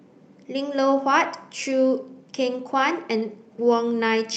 Lim Loh Huat Choo Keng Kwang and Wong Nai